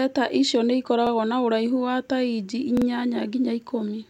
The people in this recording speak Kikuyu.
Ureta icio nĩ ĩkoragũo na ũraihu wa ta inji inyanya nginya ĩkũmi.